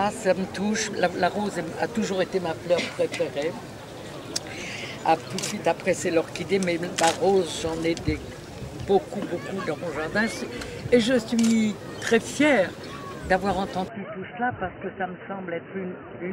Ça me touche. La, rose a toujours été ma fleur préférée. Ah, tout de suite après, c'est l'orchidée, mais la rose, j'en ai des beaucoup, beaucoup dans mon jardin. Et je suis très fière d'avoir entendu tout cela parce que ça me semble être une,